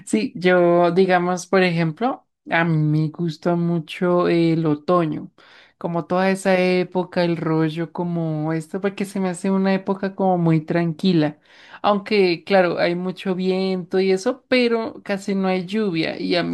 Sí, yo, digamos, por ejemplo, a mí me gusta mucho el otoño, como toda esa época, el rollo como esto, porque se me hace una época como muy tranquila. Aunque, claro, hay mucho viento y eso, pero casi no hay lluvia. Y a mí,